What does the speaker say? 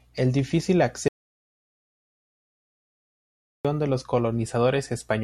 El difícil acceso de los colonizadores